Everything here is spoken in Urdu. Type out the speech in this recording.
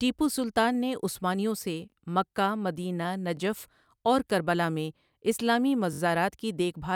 ٹیپو سلطان نے عثمانیوں سے مکہ، مدینہ، نجف اور کربلا میں اسلامی مزارات کی دیکھ بھال